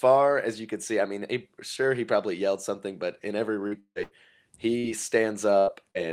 far as you could see, I mean, he, sure, he probably yelled something, but in every replay, he stands up and